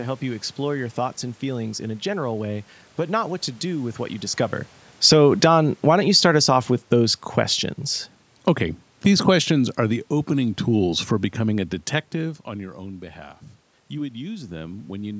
help you explore your thoughts and feelings in a general way, but not what to do with what you discover. So, Don, why don't you start us off with those questions? Okay, these questions are the opening tools for becoming a detective on your own behalf. You would use them when you